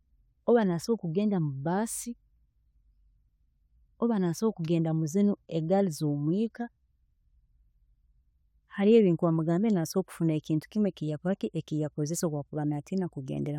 oba nasobola kugenda mu bus, oba nasobola kugenda mu zinu egaari z'omwiika, hari ebi ebinkuba mugambiire nasobola kurondaho ekintu kimu eki asobola kukozesa obu akuba natiina kugendera